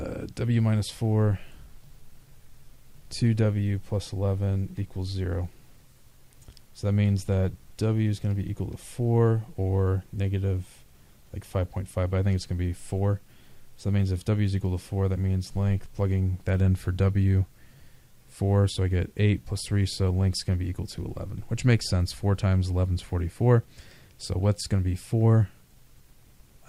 uh, w minus 4, 2w plus 11 equals 0. So that means that w is going to be equal to 4 or negative like 5.5, but I think it's going to be 4. So that means if w is equal to 4, that means length, plugging that in for w, 4, so I get 8 plus 3, so length's going to be equal to 11, which makes sense. 4 times 11 is 44. So what's going to be 4?